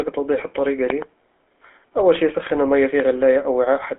توضيح الطريقة لي؟ أول شيء سخّن المية في غلاية أو وعاء حتى